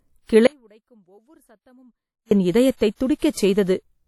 கிளை என் இதயத்தைத் துடிக்கச் செய்தது.